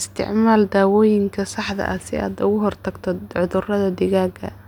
Isticmaal daawooyinka saxda ah si aad uga hortagto cudurrada digaaga.